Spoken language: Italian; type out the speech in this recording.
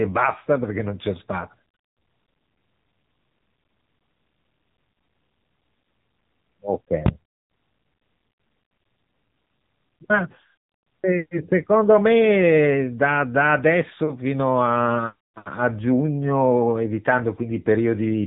e basta perché non c'è spazio. Ok. Ma se- secondo me da, da adesso fino a, a giugno, evitando quindi i periodi